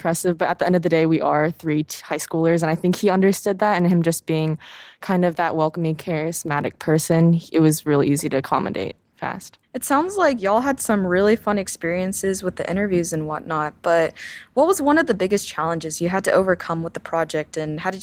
impressive, but at the end of the day, we are three t- high schoolers, and I think he understood that. And him just being kind of that welcoming, charismatic person, it was really easy to accommodate fast. It sounds like y'all had some really fun experiences with the interviews and whatnot, but what was one of the biggest challenges you had to overcome with the project and how did